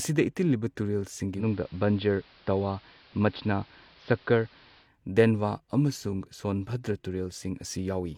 ꯃꯁꯤꯗ ꯏꯇꯤꯜꯂꯤꯕ ꯇꯨꯔꯦꯜꯁꯤꯡꯒꯤ ꯃꯅꯨꯡꯗ ꯕꯟꯖꯔ, ꯇꯋꯥ, ꯃꯆꯅꯥ, ꯁꯛꯀꯔ, ꯗꯦꯟꯋꯥ ꯑꯃꯁꯨꯡ ꯁꯣꯟꯚꯗ꯭ꯔ ꯇꯨꯔꯦꯜꯁꯤꯡ ꯑꯁꯤ ꯌꯥꯎꯏ꯫